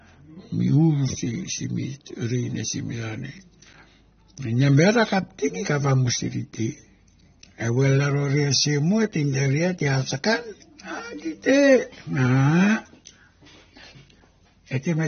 um simi rei ne simi ra ne. Ine ber akapte gi kap vamusuri te, evoi a lalro rei ese mo, et te deri et te ar tskan adi te 'ahaa' et te me